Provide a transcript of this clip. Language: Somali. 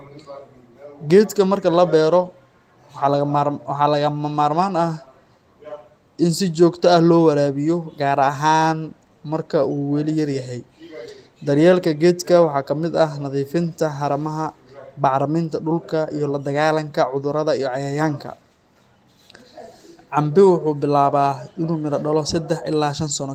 Geedka marka la beero, waxaa lagama maarmaan ah in si joogto ah loo waraabiyo, gaar ahaan marka uu weli yar yahay. Daryeelka geedka waxaa ka mid ah nadiifinta haramaha, bacriminta dhulka iyo la dagaallanka cudurrada iyo cayayaanka. Cambe wuxuu bilaabaa inuu miro dhalo 3 ilaa 5 sano